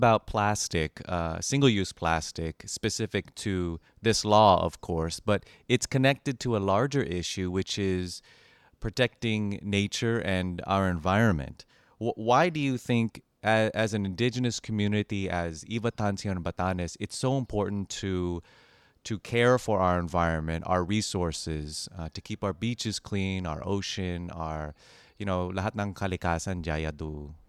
about plastic, uh, single use plastic, specific to this law, of course, but it's connected to a larger issue, which is protecting nature and our environment. W- why do you think, as, as, an indigenous community, as Ivatansia and Batanes, it's so important to to care for our environment, our resources, uh, to keep our beaches clean, our ocean, our, you know, lahat ng kalikasan jaya do